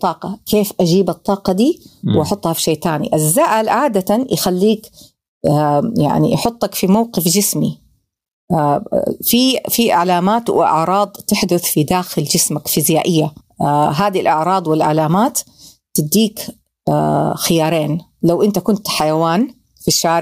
طاقة كيف أجيب الطاقة دي وأحطها في شيء تاني الزعل عادة يخليك يعني يحطك في موقف جسمي في في علامات واعراض تحدث في داخل جسمك فيزيائيه آه، هذه الأعراض والعلامات تديك آه، خيارين لو أنت كنت حيوان في الشارع